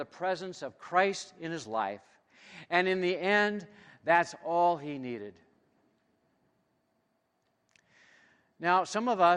the presence of Christ in his life. And in the end, that's all he needed. Now, some of